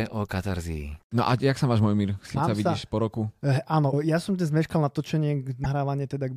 o katarzii. No a jak sa máš, môj Mír? Synovca vidíš po roku? Eh, áno, eh, ja som dnes meškal na točenie, nahrávanie, teda